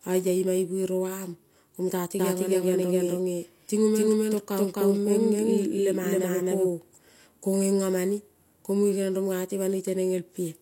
oia ima ibuere mo, mute ti geiong nga neng ronge tingo komeng tung tong kaong le manabe, pong ko ngengo mane ko munge geniong rong munga ti banoi teneng elpea